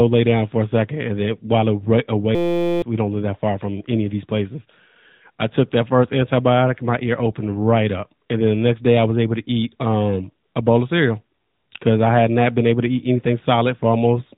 lay down for a second, and then while it waited, we don't live that far from any of these places, I took that first antibiotic. My ear opened right up, and then the next day I was able to eat um, a bowl of cereal because I had not been able to eat anything solid for almost